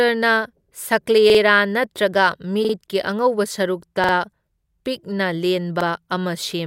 ꯗꯣꯛꯇꯔꯅ ꯁꯀ꯭ꯂꯦꯔꯥ ꯅꯠꯇ꯭ꯔꯒ ꯃꯤꯠꯀꯤ ꯑꯉꯧꯕ ꯁꯔꯨꯛꯇ ꯄꯤꯛꯅ ꯂꯦꯟꯕ ꯑꯃ ꯁꯦꯝꯏ꯫